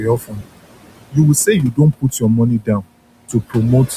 all fund it. You will say you don't put your money down to promote